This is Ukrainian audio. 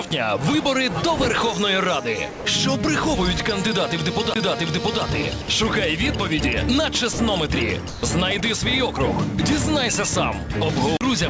жовтня вибори до Верховної Ради. Що приховують кандидати в депутати? Шукай відповіді на чеснометрі. Знайди свій округ, дізнайся сам, обговори друзями,